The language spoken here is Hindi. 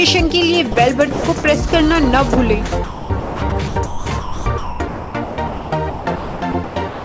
के लिए बेल बटन को प्रेस करना न भूलें